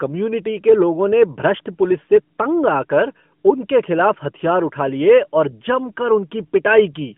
Community के लोगों ने भ्रष्ट पुलिस से तंग आकर उनके खिलाफ हथियार उठा लिए और जमकर उनकी पिटाई की।